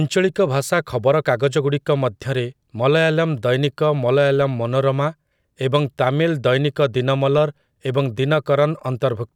ଆଞ୍ଚଳିକ ଭାଷା ଖବରକାଗଜଗୁଡ଼ିକ ମଧ୍ୟରେ ମଲ୍ୟାଲମ୍ ଦୈନିକ ମଲ୍ୟାଲମ୍ ମନୋରାମା ଏବଂ ତାମିଲ୍ ଦୈନିକ ଦିନମଲର୍ ଏବଂ ଦିନକରନ୍ ଅନ୍ତର୍ଭୁକ୍ତ